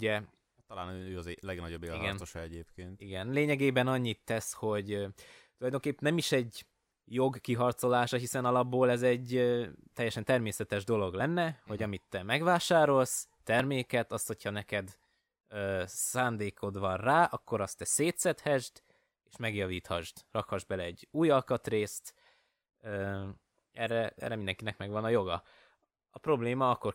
ugye talán ő az legnagyobb élharcosa egyébként. Igen, lényegében annyit tesz, hogy tulajdonképpen nem is egy jog kiharcolása, hiszen alapból ez egy teljesen természetes dolog lenne, mhm. hogy amit te megvásárolsz, terméket, azt, hogyha neked ö, szándékod van rá, akkor azt te szétszedhesd, és megjavíthasd, rakhass bele egy új alkatrészt, ö, erre, erre mindenkinek megvan a joga. A probléma akkor